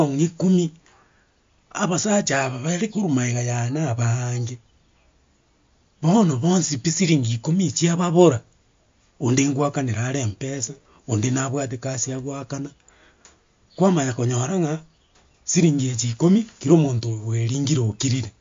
ong'e ekumi, abasacha aba bare korwa maega yane abaaange. Bono boonsi pi siringi ikomi echiababora, onde ngoakanera are mpesa, onde nabwate kasi agoakana, kwamanya konyora ng'a, siringi echi ikomi, kera omonto orweiringire okirire,